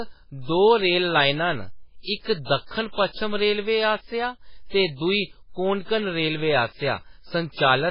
दो रेल लाइनां न, इक दक्खन पश्चिम रेलवे आस्सेआ ते दूई कोंकण रेलवे आस्सेआ संचालत